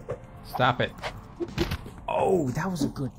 Stop it. Oh, that was a good